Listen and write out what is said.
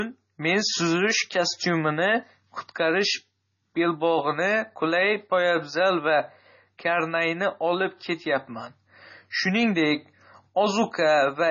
men suzish kostyumimni, qutqarish belbog'ini, qulay poyabzal va karnayni olib ketyapman. Shuningdek, ozuqa va